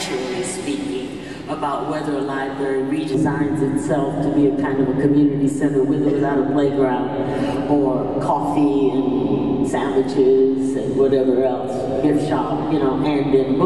speaking, about whether a library redesigns itself to be a kind of a community center with or without a playground or coffee and sandwiches and whatever else, gift shop, you know, and then